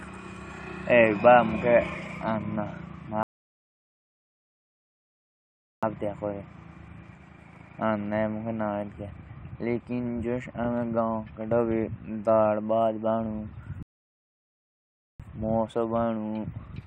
ओर काली काली मोसो भानु।